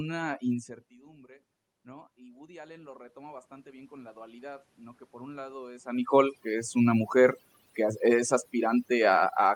una incertidumbre, ¿no? Y Woody Allen lo retoma bastante bien con la dualidad, ¿no? Que por un lado es Annie Hall, que es una mujer que es aspirante a,